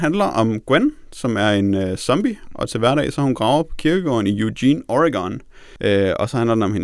handler om Gwen, som er en øh, zombie, og til hverdag så hun graver på kirkegården i Eugene, Oregon. Øh, og så handler den om